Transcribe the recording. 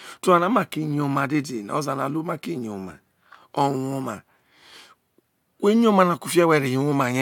to ware ne ma ke yome dede no̱ oza lu ma ke yoma o uwo ma kua eyo ma ku fie were ho̱ woma